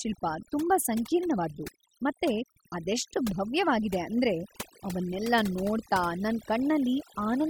ತುಂಬಾ ಸಂಕೀರ್ಣವಾದ್ದು ಮತ್ತೆ ಅದೆಷ್ಟ್ ಭವ್ಯವಾಗಿದೆ ಅಂದ್ರೆ ಅವನ್ನೆಲ್ಲ ನೋಡ್ತಾ ನನ್‌ ಕಣ್ಣಲ್ಲಿ